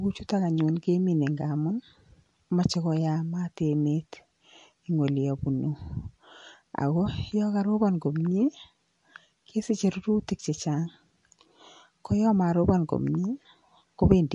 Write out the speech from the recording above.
tukuchutok anyun kemine ngamu moche koyamat emet en oliabunu ako yon koropon komie kesiche rururtik chechang koyon moropon komie kobendi